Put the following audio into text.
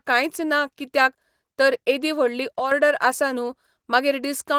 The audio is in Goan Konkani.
कांयच ना कित्याक तर एदी व्हडली ऑर्डर आसा न्हू मागीर डिस्कावंट